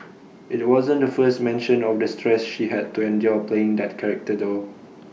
IT wasn't the first mention of the stress she had to endure playing that character though